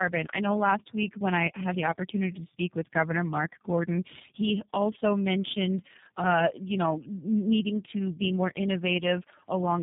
carbon. I know last week when I had the opportunity to speak with Governor Mark Gordon, he also mentioned, uh, you know, needing to be more innovative along